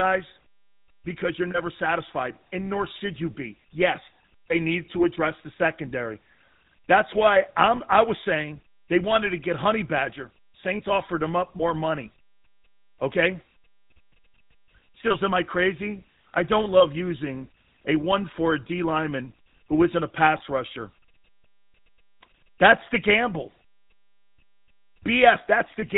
guys? Because you're never satisfied, and nor should you be. Yes, they need to address the secondary. That's why I'm I was saying they wanted to get Honey Badger. Saints offered him up more money. Okay? Seals, am I crazy? I don't love using a one for a D lineman who isn't a pass rusher. That's the gamble. BF, that's the